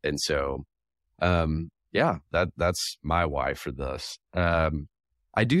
And so, um, yeah, that that's my why for this. Um, I do